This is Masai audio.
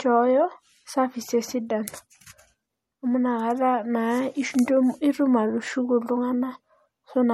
teninchooyo services sidan, amu ina kata naa, itum atushuku iltungank, ashu